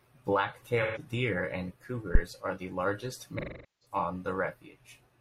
Black-tailed deer and cougars are the largest on the refuge.